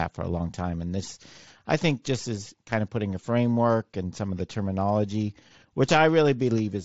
that for a long time. And this, I think, just is kind of putting a framework and some of the terminology, which I really believe is